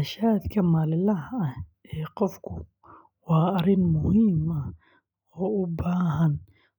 Kharashaadka maalinlaha ah ee qofku waa arrin muhiim ah oo u baahan